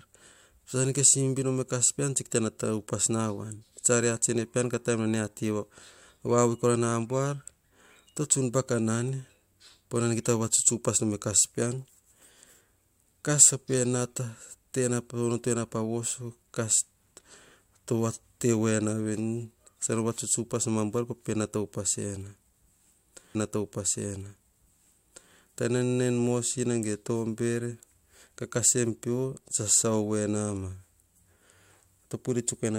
Kes imbibe nom eh kas pean. Oyia tsakita nata upas na voan tsa reasene pean. Kora na buar to tsun pa kanane panan kita vavatuts upas nom e kas pean kas vape natana. Te onotoena pavoso kas tevoaenavi tsan vavatuts noma buar kope nata ena. Taim nan nao en mosina ge tobere kakasem tsa sasa ovoinama. Puiri puk ene